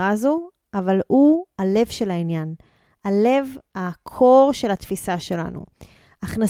הזו, אבל הוא הלב של העניין – הלב, הקור של התפיסה שלנו. הכנסה